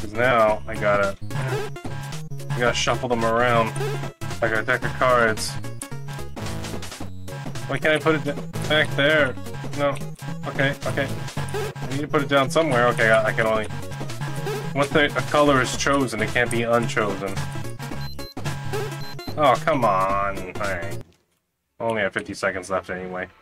now I gotta I gotta shuffle them around like a deck of cards. Why can't I put it back there? No. Okay, okay. I need to put it down somewhere. Okay, I, I can only once a, a color is chosen, it can't be unchosen. Oh, come on. Alright. Only have 50 seconds left anyway.